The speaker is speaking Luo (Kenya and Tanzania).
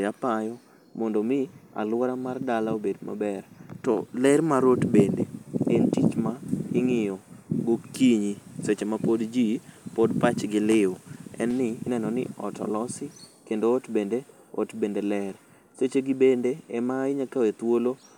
apayo, mondo mi alwora mar dala obed maber. To ler mar ot bende, en tich ma ing'iyo gokinyi seche ma pod ji pod pachgi liw. En ni ineno ni ot olosi kendo ot bende, ot bende ler. Sechegi bende ema inyakawe thuolo